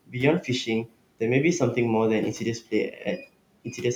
beyond phishing there may be something more than insidious insidious